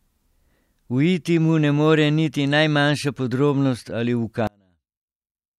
Uiti mu ne more niti najmanjša podrobnost ali ukana.